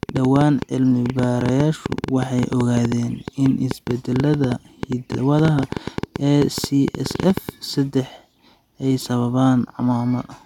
Dhawaan, cilmi-baarayaashu waxay ogaadeen in isbeddellada hidda-wadaha ACSF sedex ay sababaan CMAMMA.